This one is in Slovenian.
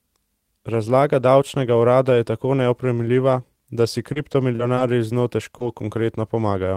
Razlaga davčnega urada je tako neoprijemljiva, da si kriptomilijonarji z njo težko konkretno pomagajo.